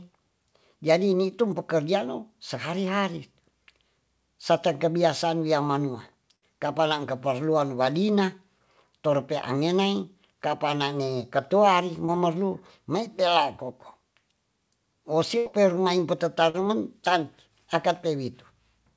jadi nitu pekerjaan o sehari hari sata kebiasaan wia manua kapa nam keperluan wadina toro pe angenem kapa nange keturis memerlu meitela koko o si o permain petatarmen tantu akat pewitu